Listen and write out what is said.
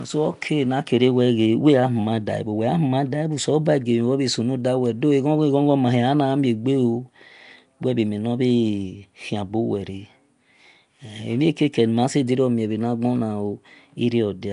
emhie keke na sabhe mie bhe naghona gha hume da ebho ogha bhe sowel obhe gha yon emhie leke na sabje mie bhe naghona oo irio ordia